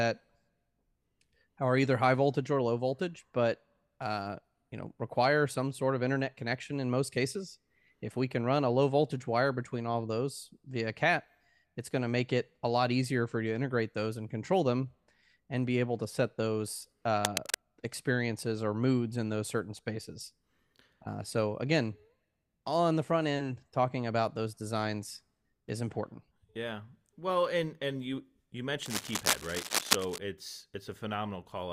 yep. that are either high voltage or low voltage, but uh, you know require some sort of internet connection in most cases. If we can run a low voltage wire between all of those via CAT, it's going to make it a lot easier for you to integrate those and control them, and be able to set those uh, experiences or moods in those certain spaces. Uh, so again, on the front end, talking about those designs is important. Yeah, well, and and you you mentioned the keypad, right? So it's it's a phenomenal call